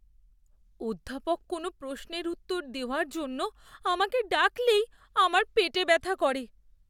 অধ্যাপক কোনো প্রশ্নের উত্তর দেওয়ার জন্য আমাকে ডাকলেই আমার পেটে ব্যথা করে।